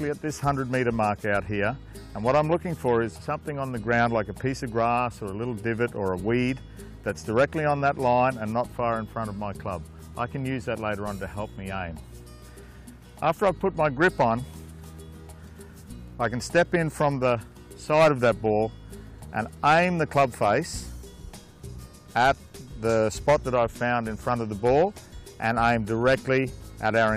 at this 100 metre mark out here and what I'm looking for is something on the ground like a piece of grass or a little divot or a weed that's directly on that line and not far in front of my club. I can use that later on to help me aim. After I've put my grip on, I can step in from the side of that ball and aim the club face at the spot that I've found in front of the ball and aim directly at our